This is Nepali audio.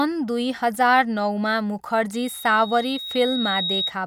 दुई हजार नौमा मुखर्जी सावरी फिल्ममा देखा